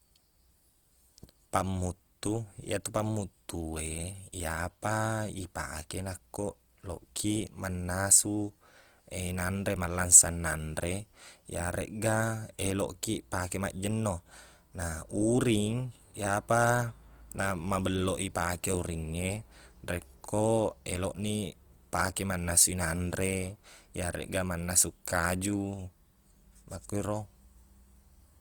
Pamuttu. Iyatu pamuttu e, iyapa ipaake nakko loqkiq mannasu nanre, mallansang nanre, iyareqga eloqkiq pake majjenno. Na uring, iyapa namabelloq i pake uring e, rekko eloqniq pake mannasu nanre, iyareqga mannasu kaju. Makkuero.